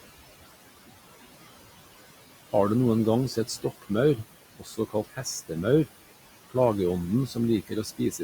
Har du noen gang sett stokkmaur, også kalt hestemaur, plageånden som liker å spise